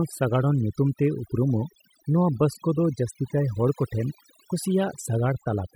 ᱥᱟᱜᱟᱲᱚᱱ ) ᱧᱩᱛᱩᱢ ᱛᱮ ᱩᱯᱨᱩᱢᱚᱜ ᱱᱚᱱᱟ ᱵᱟᱥ ᱠᱚᱫᱚ ᱡᱟᱹᱥᱛᱤ ᱠᱟᱭ ᱦᱚᱲ ᱠᱚ ᱴᱷᱮᱱ ᱠᱩᱥᱤᱭᱟᱜ ᱥᱟᱜᱟᱲ ᱛᱟᱞᱟᱛᱮ